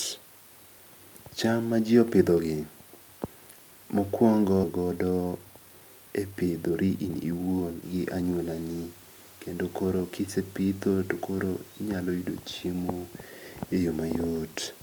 Cham ma jii opidhoni mokuongo tiyogodo e pidhori in iwuon gi anyuolani kendo koro kisepidho to koro inyalo yudo chiemo e yo mayot.